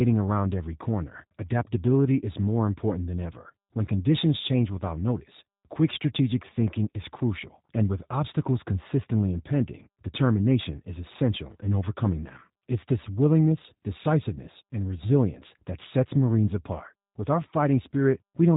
waiting around every corner, adaptability is more important than ever. When conditions change without notice, quick strategic thinking is crucial, and with obstacles consistently impending, determination is essential in overcoming them. It's this willingness, decisiveness, and resilience that sets Marines apart. With our fighting spirit, we don't